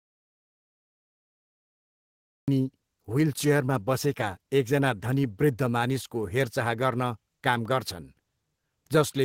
any, ह्विलचेयरमा बसेका एकजना धनी वृद्ध मानिसको हेरचाह गर्न काम गर्छन्, जसले